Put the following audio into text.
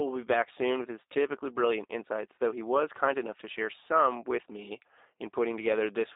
will be back soon with his typically brilliant insights, though he was kind enough to share some with me in putting together this